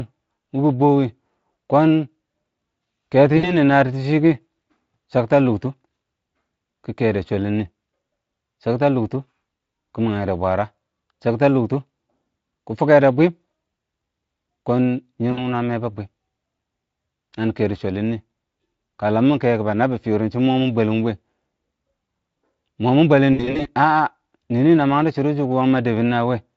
wʊ bɔɔ wɪ, kɔn kɛtɪ nɪ nərtɪ shɪ kɪ shaktaluktu kɪ kedu shulelen nɪ shaktluktu kɪ mangede bwara, shəktə lʊktʊ kɪ kɛdɛ shwalɪn nɪ, shək təlʊktʊ kɪ məngdɛ bwərə, shəktə lʊktʊ kɪ məngdɛ bwɪm,kɔn nɪnwʊ nə mɛ bʊ bwɪm, nənɪ kɛdʊ shwəlɪn ɪng nɪɪ, kələm mɪ kɛ kʊ nə nəbb bɪ fɪrɪn shɪ ɪng mɔ mɪ bwəlɪng wɛ, ɪng mɔ mɪ bwəlɪn nɪnɪ, əə nɪnɪnə məngdʊ ɪng shɪdɪn shɪ ɪng mɔ mə dɛbɪn ɪng nə wɛ?